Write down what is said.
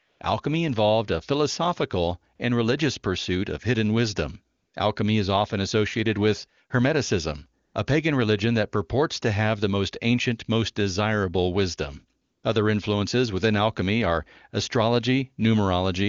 alchemy involved a philosophical and religious pursuit of hidden wisdom. Alchemy is often associated with Hermeticism, a pagan religion that purports to have the most ancient, most desirable wisdom. Other influences within alchemy are astrology, numerology,